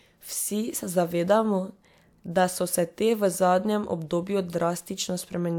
Vsi se zavedamo, da so se te v zadnjem obdobju drastično spremenile.